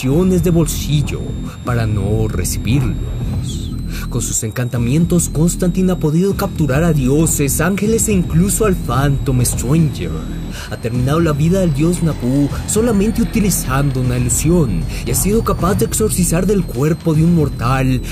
dimensiones de bolsillo para no recibirlo. Con sus encantamientos, Constantine ha podido capturar a dioses, ángeles e incluso al Phantom Stranger. Ha terminado la vida del dios Naboo solamente utilizando una ilusión y ha sido capaz de exorcizar del cuerpo de un mortal